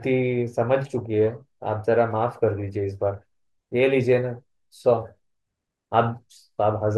गलती समझ चुकी है आप जरा माफ कर दीजिए इस बार ये लीजिए ना सौ आप आप